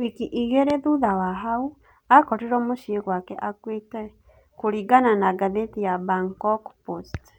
Wiki igiri thutha wa hau, akorirwo mũcie gwake akuite, kũringana na gatheti ya Bangkok Post.